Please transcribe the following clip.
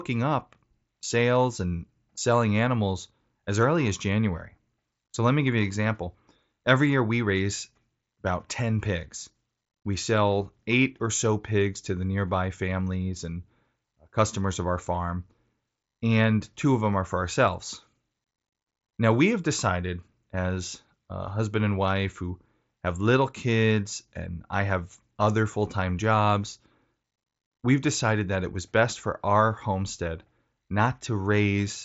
booking up sales and selling animals as early as January. So let me give you an example. Every year we raise about 10 pigs. We sell eight or so pigs to the nearby families and uh, customers of our farm, and two of them are for ourselves. Now, we have decided as a husband and wife who have little kids, and I have other full time jobs, we've decided that it was best for our homestead not to raise